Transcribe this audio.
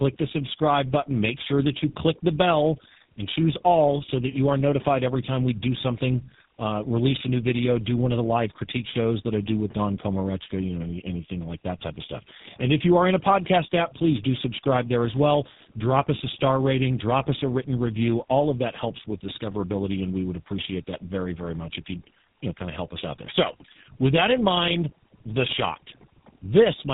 click the subscribe button, make sure that you click the bell and choose all so that you are notified every time we do something, uh, release a new video, do one of the live critique shows that I do with Don Komarechka, you know, any, anything like that type of stuff. And if you are in a podcast app, please do subscribe there as well. Drop us a star rating, drop us a written review. All of that helps with discoverability, and we would appreciate that very, very much if you'd, you know, kind of help us out there. So with that in mind, the shot. This, my